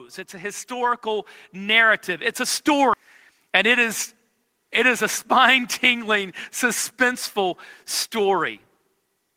it's a historical narrative, it's a story. And it is, it is a spine tingling, suspenseful story.